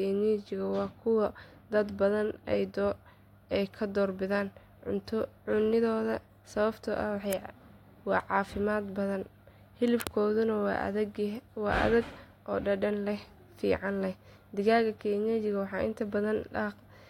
kienyeji waa kuwo dad badan ay ka door bidaan cuniddooda sababtoo ah waa caafimaad badan, hilibkooduna waa adag oo dhadhan fiican leh. Digaagga kienyeji waxay inta badan